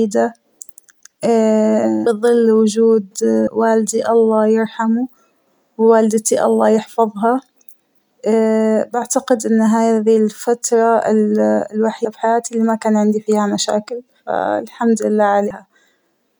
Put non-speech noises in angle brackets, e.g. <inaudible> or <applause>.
<hesitation> ظل وجود والدى الله يرحمه ووالدتى الله يحفظها <hesitation> بعتقد أن هذى الفترة الوحيدة فى حياتى اللى ما كان عندى فيها مشاكل ، فالحمد لله عليها